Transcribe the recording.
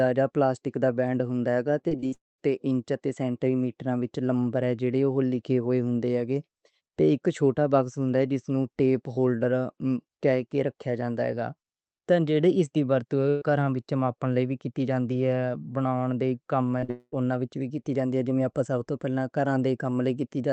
یا پلاسٹک دی بند ہوندا جس اُتے انچ تے سینٹی میٹر وچ نمبر لکھے ہون گے۔ اک چھوٹا باکس ہوندا جس نوں ٹیپ ہولڈر کر کے رکھیا ہوندا تے ایسے نالے گھر وچ دوریاں ماپن نوں جاندی۔ بناؤن والے انہے کمہاں وچ وی لئی